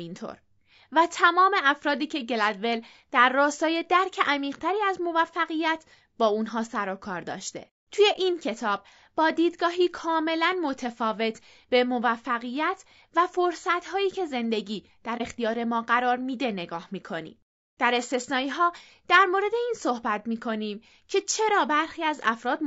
همینطور. و تمام افرادی که گلدول در راستای درک عمیقتری از موفقیت با اونها سر و کار داشته. توی این کتاب با دیدگاهی کاملا متفاوت به موفقیت و فرصتهایی که زندگی در اختیار ما قرار میده نگاه میکنیم. در استثنایی ها در مورد این صحبت میکنیم که چرا برخی از افراد